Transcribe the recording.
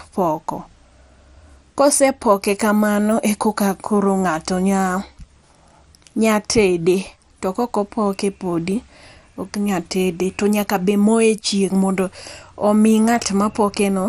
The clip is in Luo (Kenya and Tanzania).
poko. Kosepoke kamano ekoka koro ngáto nya, nyatede. To kok opoke podi, ok nya tede. To nyaka be moye e chieng' mondo omi ngát ma pokeno